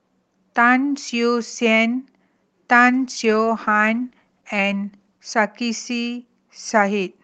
Tan Siew Sin Tan Swie Han and Sarkasi Said